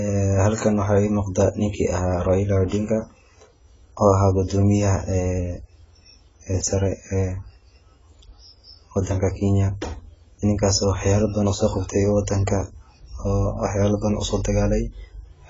Halkan waxa igamuqda ninki aha Raila Odinga oo eh gudomiyaha sare ee wadanka Kenya, ninkasi waxayala badan ayu usoqabte wadanka oo waxyalaban usodagalay oo